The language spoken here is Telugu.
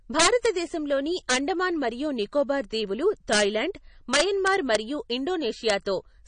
భారతదేశంలోని అండమాన్ మరియు నికోబార్ దీవులు థాయిలాండ్, మయన్మార్ మరియు ఇండోనేషియాతో